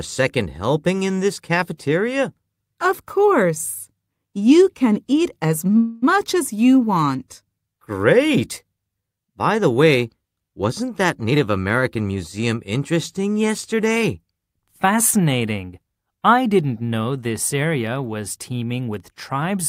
second helping in this cafeteria? Of course. You can eat as much as you want. Great. By the way, wasn't that Native American museum interesting yesterday? Fascinating. I didn't know this area was teeming with tribes